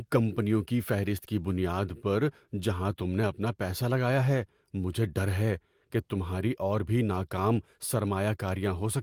کمپنیوں کی فہرست کی بنیاد پر جہاں تم نے اپنا پیسہ لگایا ہے، مجھے ڈر ہے کہ تمہاری اور بھی ناکام سرمایہ کاریاں ہو